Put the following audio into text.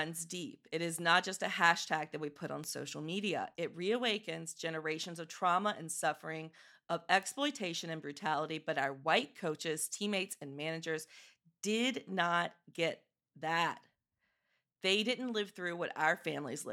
runs deep. It is not just a hashtag that we put on social media, it reawakens generations of trauma and suffering, of exploitation and brutality. But our white coaches, teammates, and managers did not get that. They didn't live through what our families